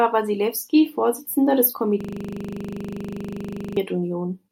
war Wassilewski Vorsitzender des Komitees Sowjetunion.